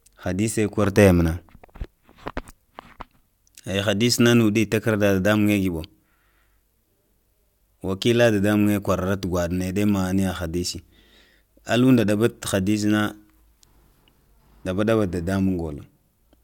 hadisi kor taya munā ya hadisi na nuɗi takarola dadamung nge giɓo, wakila dadamunye kwatata gwaɗa meɗa māaniya hadisi, askida ɗabat hadisina ɗaba ɗaha dad aman golo